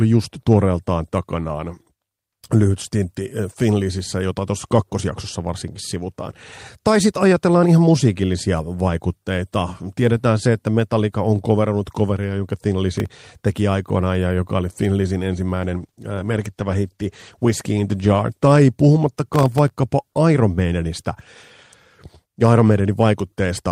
just tuoreeltaan takanaan lyhyt stintti eh, Finlisissä, jota tuossa kakkosjaksossa varsinkin sivutaan. Tai sitten ajatellaan ihan musiikillisia vaikutteita. Tiedetään se, että Metallica on coverannut coveria, jonka Finlisi teki aikoinaan ja joka oli Finlisin ensimmäinen eh, merkittävä hitti Whiskey in the Jar. Tai puhumattakaan vaikkapa Iron Maidenistä – ja Iron Maidenin vaikutteesta.